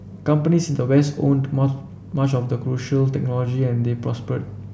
companies in the west owned much of the crucial technology and they prospered